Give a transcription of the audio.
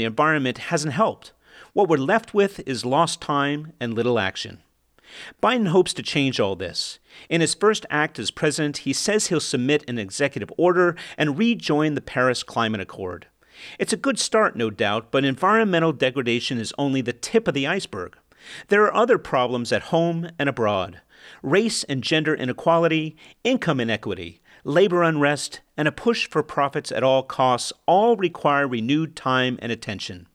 environment hasn't helped. What we're left with is lost time and little action. Biden hopes to change all this. In his first act as president, he says he'll submit an executive order and rejoin the Paris Climate Accord. It's a good start, no doubt, but environmental degradation is only the tip of the iceberg. There are other problems at home and abroad race and gender inequality, income inequity, labor unrest, and a push for profits at all costs all require renewed time and attention.